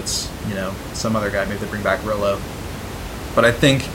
it's you know some other guy. Maybe they bring back Rillo, but I think